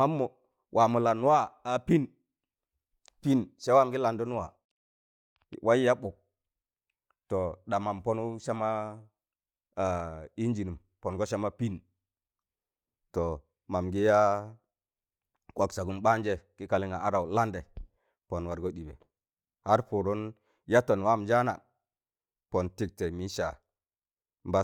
mamu̱ waa mo landwa a pịn pịn se wam gi landun wa wai ya ɓuk to dammun ponuk sama inginum n pongo sama pin to mam gi ya kwaksagum ɓaanjẹ kị kalịn ga adaụ landẹ pọn wargọ ɗịbẹ har pụụdụn yatọn waama njaana pọn tịktẹ mị saa